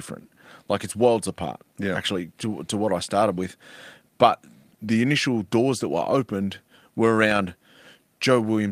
different. Like it's worlds apart. Yeah. Actually, to to what I started with, but the initial doors that were opened were around Joe Williams,